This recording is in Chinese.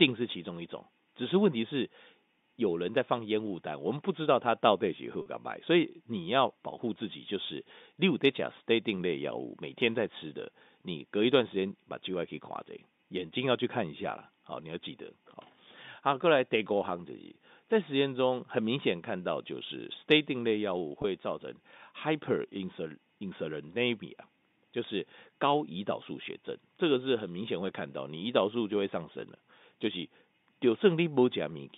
定是其中一种。只是问题是有人在放烟雾弹，我们不知道他到底是后跟败，所以你要保护自己，就是六得甲 stating 类药物每天在吃的。你隔一段时间把 G I K 夸这眼睛要去看一下了，好，你要记得，好，好，过来得过行自己在实验中很明显看到就是 Statin 类药物会造成 Hyper Insulinemia，就是高胰岛素血症，这个是很明显会看到你胰岛素就会上升了，就是有胜利不讲物